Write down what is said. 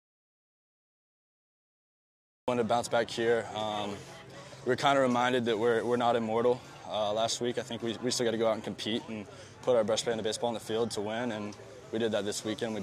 wanted to bounce back here. Um, we were kind of reminded that we're, we're not immortal. Uh, last week, I think we, we still got to go out and compete and put our best play in the baseball on the field to win, and we did that this weekend. We